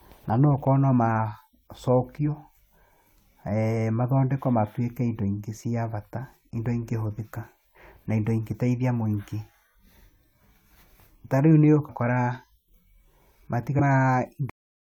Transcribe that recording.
na nokorwo no macokio, mathondekwo matuĩke indo ingĩ cia bata, indo ingĩhũthĩka, na indo ingĩteithia mũingĩ. Ta rĩu nĩ ũka ũgakora matigari ma indo